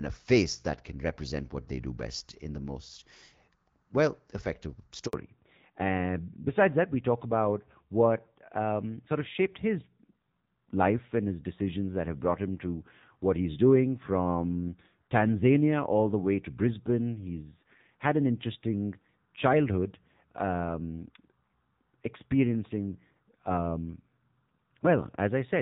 a face that can represent what they do best in the most, well, effective story. And uh, besides that, we talk about what um, sort of shaped his life and his decisions that have brought him to what he's doing from Tanzania all the way to Brisbane. He's had an interesting childhood um, experiencing. Um, well, as I said,